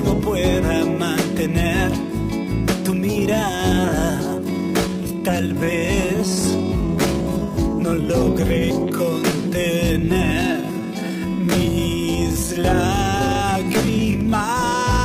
Tal vez no logré contener mis lágrimas.